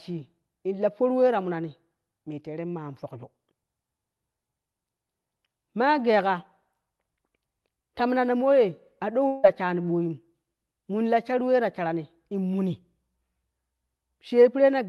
she in la for we ye ta mina ne me tere mar fokju ma gei ka ta minano moye a do shane bwoyum in shar we ta menane in meni, she pere ne